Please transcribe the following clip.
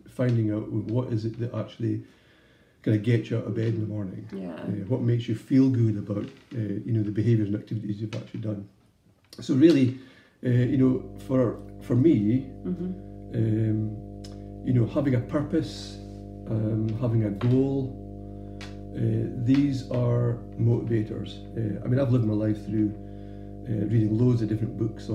finding out what is it that actually kind of gets you out of bed in the morning. Yeah. Uh, what makes you feel good about uh, you know the behaviours and activities you've actually done. So really, uh, you know, for for me, mm-hmm um, you know, having a purpose, um, having a goal. Uh, these are motivators. Uh, I mean, I've lived my life through uh, reading loads of different books